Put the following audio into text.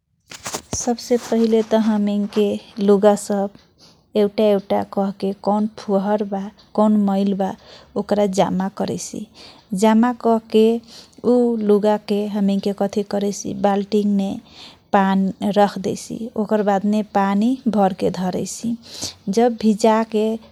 सबसे पहिले त हमीनके लुगा सब एउटा एउटा कहके कौन फुहर बा, कौन मैल बा ओकरा जम्मा करैछि, जम्मा कके ऊ लुगाके हमीनके कथी करैछि बाल्टीनमे पा रखदेइछि ओकर वादने पानी भरके धरैछि, जब भिजाके